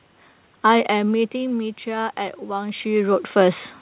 I am meeting Myrta at Wan Shih Road first